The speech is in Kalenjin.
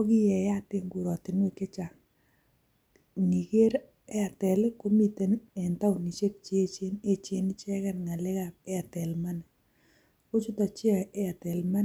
kokikeyat eng korotinwek chechang ngiger Airtel komiten taonishek cheechen ichegei ngalek ab Airtel money kochuto cheyoe airtelmoney